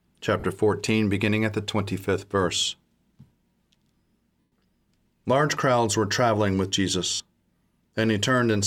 chapter 14, beginning at the 25th verse. Large crowds were traveling with Jesus, and he turned and